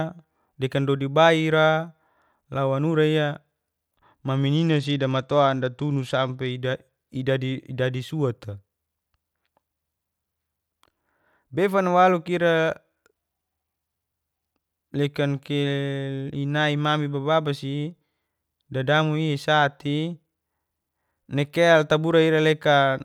dekan dodi baira lau wanurai maminina damaton datunu sampe idadi suata. befan waluk ira lekan kelinai mami babasi dadamui sa'ti. Nakel tabura ira lekan